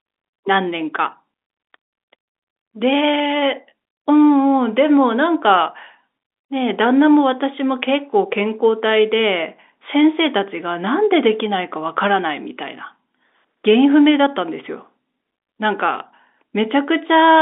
何年か。で、うんうん、でもなんか、ねえ、旦那も私も結構健康体で、先生たちがなんでできないかわからないみたいな、原因不明だったんですよ。なんか、めちゃくちゃ、